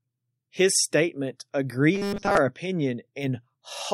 his statement agrees with our opinion and wholly